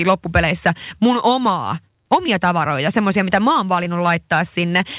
loppupeleissä mun omaa omia tavaroita, semmoisia, mitä mä oon valinnut laittaa sinne,